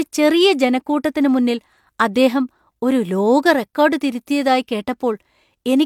ചെറിയ ജനക്കൂട്ടത്തിന് മുന്നിൽ അദ്ദേഹം ഒരു ലോക റെക്കോർഡ് തിരുത്തിയതായി കേട്ടപ്പോൾ